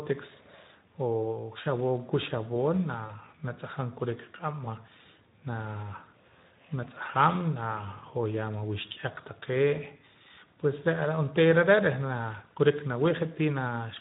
o xawoon kux xawoon natz'ajam kurik aq'ab' va naa natz'ajam najohyaam awuxk'aq taqee' pues re' are' onteera re' reh naa kiruk nawii' je' naa